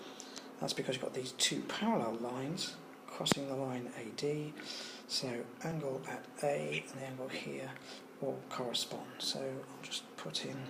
That's because you've got these two parallel lines crossing the line AD so angle at A and the angle here will correspond. So I'll just put in